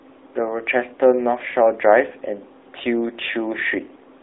the Rochester Northshore Drive and Tew Chew Street